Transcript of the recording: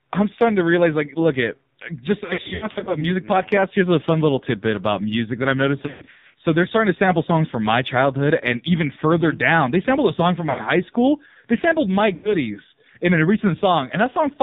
I'm starting to realize, like, look at just actually, you want to talk about music podcasts? Here's a fun little tidbit about music that I'm noticing. So they're starting to sample songs from my childhood and even further mm-hmm. down. They sampled a song from my high school. They sampled my goodies in a recent song and that song